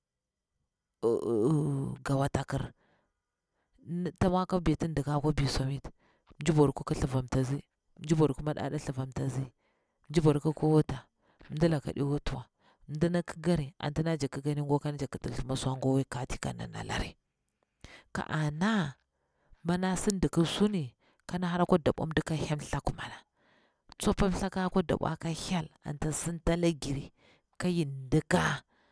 gowa ata kir, ta mwa ka ɓeti ndika akwa biu summit, mjibwa dukku ƙi thlivan tatsi, mji bwadu ku mada ɗa thlivamtatsi, mji bwadu ku madaɗa thlivamtatsi, mji bwa duku ki wuta, mji bwaduku aɗi wuti wa, mdina kikiri anti nda jakti kikani gwa kan jakti nalari thuma swa gwa wai kati kerjakti nalari, ka ana mida si ɗiki suni kon hara akwa dabwa mdi ka hyel thaku mara, tsopan ti thakar akwa dabwa ka hyel anti ta sintale gir ka yin dhika